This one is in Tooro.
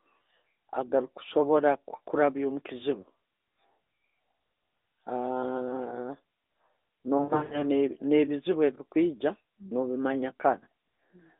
agari kusobora kurabya omukizibu, no'manya nebizibu ebikwijja, no bimanya kara,